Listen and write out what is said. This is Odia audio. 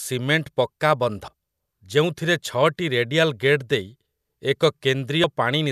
ସିମେଣ୍ଟ ପକ୍କା ବନ୍ଧ, ଯେଉଁଥିରେ ଛଅଟି ରେଡ଼ିଆଲ ଗେଟ୍ ଦେଇ ଏକ କେନ୍ଦ୍ରୀୟ ପାଣି